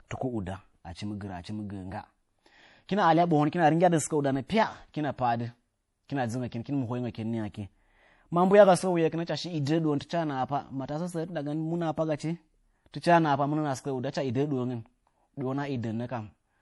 tuku nda nggɨ bɨrəməngən nzachi achi mɨ gɨrə hɨchi mɨ gə ngga. Hɨkina alya ɓohən hɨkina rɨnyadɨ sɨkə udan ngga hɨkina pa'ad hɨkina dzɨngakin hikin mɨ hoingakin nɨ akɨ. Ma mbu yaga sə nuyekinə hicha shi idəə duwon tichi nə nahapa. ma tasə səri ndagən mu nahapagachi? Buwona idanna kam